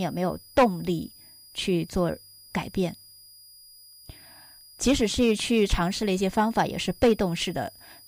也没有动力去做改变。即使是去尝试了一些方法，也是被动式的